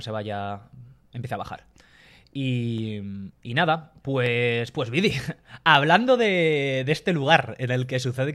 se vaya, empiece a bajar. Y, mm, nada, pues, pues Vidi, hablando de, este lugar en el que sucede